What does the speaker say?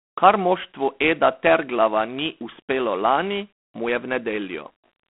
Kar moštvu Eda Terglava ni uspelo lani, mu je v nedeljo.